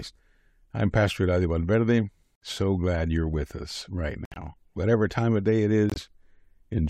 I'm Pastor Eladio Valverde. So glad you're with us right now. Whatever time of day it is,